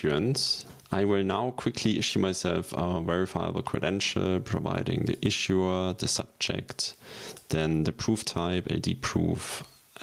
issuance I will now quickly issue myself a verifiable credential, providing the issuer, the subject, then the proof type, LD proof,